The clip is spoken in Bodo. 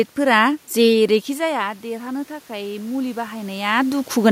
एथलीटफोरा जेरैखिजाया देरहानो थाखाय मुलि बाहायनाया दुखु